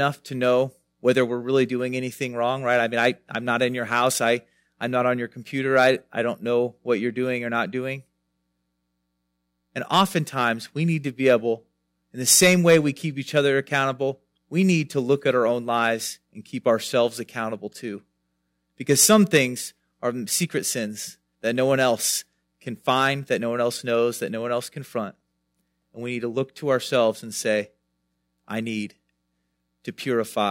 enough to know whether we're really doing anything wrong, right? I mean, I, I'm not in your house. I, I'm not on your computer. I, I don't know what you're doing or not doing. And oftentimes, we need to be able, in the same way we keep each other accountable, we need to look at our own lives and keep ourselves accountable too. Because some things are secret sins that no one else can find, that no one else knows, that no one else confront. And we need to look to ourselves and say, I need to purify